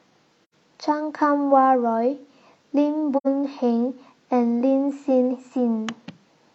Chan Kum Wah Roy Lim Boon Heng and Lin Hsin Hsin